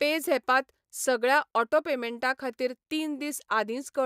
PayZapp त सगळ्या auto पेमेंटां खातीर तीन दीस आदींच